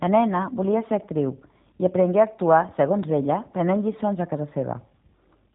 De nena volia ser actriu i aprengué actuar segons ella prenent lliçons a casa seva.